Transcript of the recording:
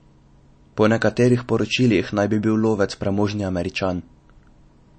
Po nekaterih poročilih naj bi bil lovec premožni Američan.